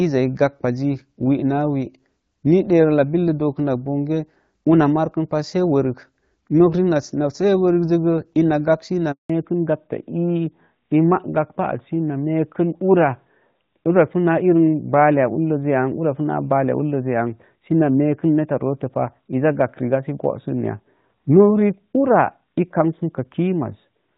kiiza i gaɓɓazzi wi'na wi’. Ni ɗerowola billəs dooku nak bonge una marknpa sai wərk, nok riik na sai wərk gə ina gaɓs ina meekn gapta ii ma gaɓɓa ats ina meekn uras puna irin baalea ulləs ri'ang, uras puna baalea ulləs ri'ang s ina meeku neta roottəpa iza gaɓrigas go'sən ya? Nok riik uraa ii kamɓa kimas